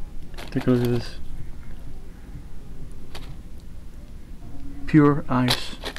Take a look at this. Pure ice.